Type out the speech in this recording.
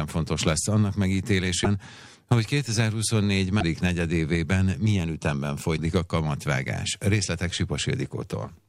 fontos lesz annak megítélésében, hogy 2024 második negyedévében milyen ütemben folytatódik a kamatvágás. Részletek Sipos Ildikótól.